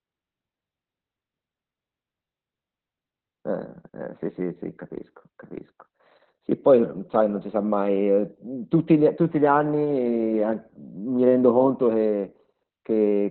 Eh, eh, sì, sì, sì, capisco, capisco. Sì, poi, sai, non si sa mai, eh, tutti gli, tutti gli anni eh, an- mi rendo conto che, che-